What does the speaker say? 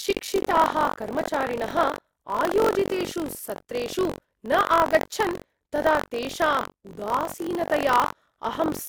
प्रशिक्षिताः कर्मचारिणः आयोजितेषु सत्रेषु न आगच्छन् तदा तेषाम् उदासीनतया अहं